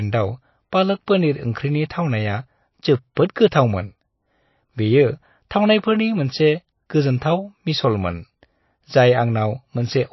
पालक पनीर ओंख्रिनि थावनाया जोबोद गोथावमोन; बेयो थावनायफोरनि मोनसे गोजोनथाव मिसलमोन, जाय आंनाव मोनसे